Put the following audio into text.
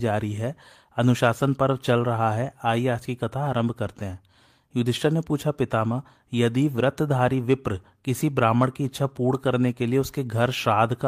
जारी है अनुशासन पर्व चल रहा है आइए आज की कथा आरंभ करते हैं युधिष्ठर ने पूछा पितामह यदि व्रतधारी विप्र किसी ब्राह्मण की इच्छा पूर्ण करने के लिए उसके घर श्राद्ध का